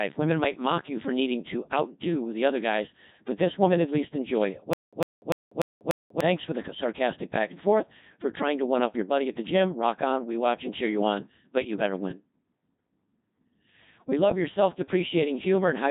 Women might mock you for needing to outdo the other guys, but this woman at least enjoy it. What's Thanks for the sarcastic back and forth, for trying to one up your buddy at the gym. Rock on. We watch and cheer you on, but you better win. We love your self depreciating humor and how